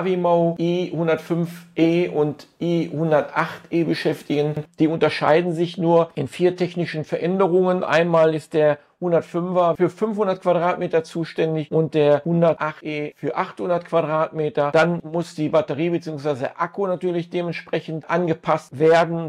Navimo i105e e und i108e e beschäftigen. Die unterscheiden sich nur in vier technischen Veränderungen. Einmal ist der 105er für 500 Quadratmeter zuständig und der 108E für 800 Quadratmeter. Dann muss die Batterie bzw. Akku natürlich dementsprechend angepasst werden.